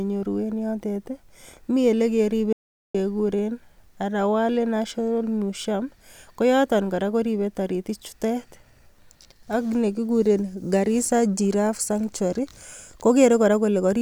nenyoru en yotet i, elekekuren Arawoli Nation